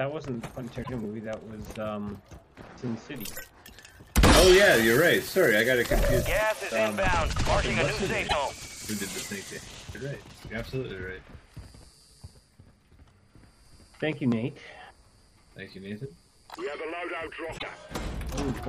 That wasn't Quentin Tarantino movie. That was um, Sin City. Oh yeah, you're right. Sorry, I got it confused. Gas is um, inbound, marking a new safe zone. Who did the snake day? You're right. You're absolutely right. Thank you, Nate. Thank you, Nathan. We have a loadout drop Oh, he's